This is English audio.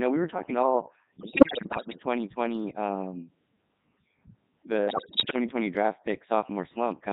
know, we were talking all year about the 2020 um the the 2020 draft pick sophomore slump